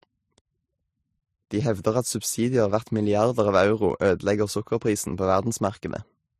De hevder at subsidier verdt milliarder av euro ødelegger sukkerprisen på verdensmarkedet.